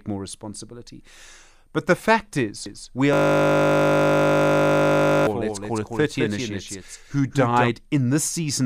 more responsibility. But the fact is, we are let's call it 30 initiates, who died in this season